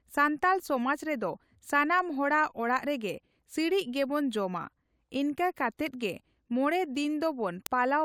ᱥᱟᱱᱛᱟᱞ ᱥᱚᱢᱟᱡᱽ ᱨᱮᱫᱚ ᱥᱟᱱᱟᱢ ᱦᱚᱲᱟᱜ ᱚᱲᱟᱜ ᱨᱮᱜᱮ ᱥᱤᱬᱤᱡ ᱜᱮᱵᱚᱱ ᱡᱚᱢᱟ ᱾ ᱮᱱᱠᱟ ᱠᱟᱛᱮᱫ ᱜᱮ ᱢᱚᱲᱮ ᱫᱤᱱ ᱫᱚᱵᱚᱱ ᱯᱟᱞᱟᱣ